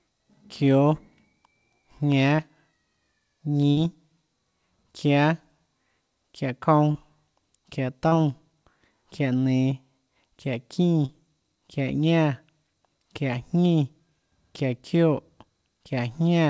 çióâ, jñánâ, ñínâ, çiáâ, çiáhå kounã, çiáhå toúnâ, çiáhå nenå, çiáhå çínã, çiáhå ñánã, çiáhå jñínã, çiáhå çioè, çiáhå jñánã, çiáhå nínã, çiúã, çiúã kounã, çiúã toúnâ, çiúã nenå, çiúã çínã, çiúã ñánã, çiúã jñínã, çiúã çióâ, çiúã jñánâ, çiúã ñínâ, çíã çiáã, çíã çiáã tsùâ kounã, çíã çiáã tsùâ toúnâ, çíã çiáã tsùâ nenå, çíã çiáã tsùâ çínã, çíã çiáã tsùâ ñánã çíã çiáã tsùâ jñínã çíã çiáã